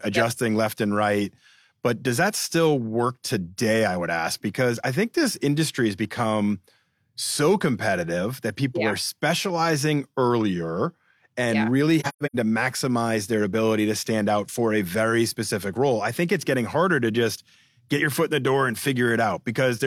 adjusting yeah. left and right. But does that still work today? I would ask because I think this industry has become so competitive that people yeah. are specializing earlier and yeah. really having to maximize their ability to stand out for a very specific role. I think it's getting harder to just get your foot in the door and figure it out because